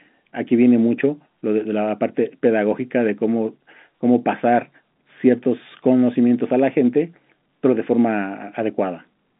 aquí viene mucho lo de, de la parte pedagógica de cómo, cómo pasar ciertos conocimientos a la gente, pero de forma adecuada.